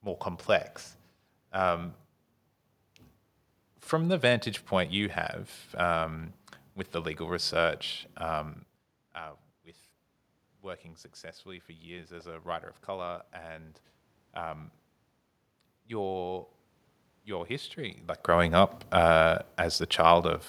more complex. Um, from the vantage point you have um, with the legal research, um, uh, with working successfully for years as a writer of color and um, your your history, like growing up uh, as the child of